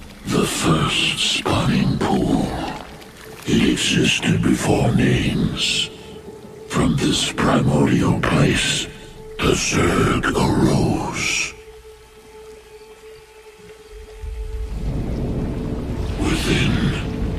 The first spawning pool. It existed before names. From this primordial place, the Zerg arose.